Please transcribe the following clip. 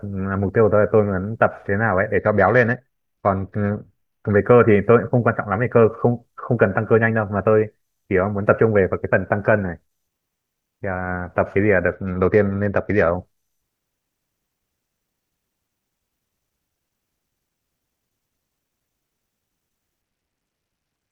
ừ, mục tiêu của tôi là tôi muốn tập thế nào ấy để cho béo lên ấy. Còn ừ, về cơ thì tôi cũng không quan trọng lắm về cơ, không không cần tăng cơ nhanh đâu mà tôi chỉ muốn tập trung về vào cái phần tăng cân này. Thì, à, tập cái gì là được ừ, đầu tiên nên tập cái gì ạ?